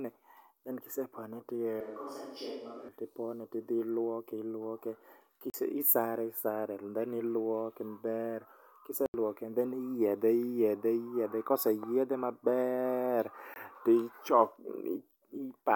then, kisepone tiwee, kosechiek maber, tipone, tidhi iluoke, iluoke, isare, isare, then iluoke maber, kiseluoke then iyiedhe, iyiedhe, iyiedhe koseyiedhe maber, to ipae,